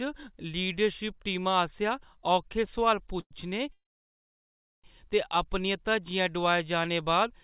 च लीडरशिप टीमा आसेआ औखे सुआल पुच्छने ते अपनियां धज्जियां डोआए जाने बाद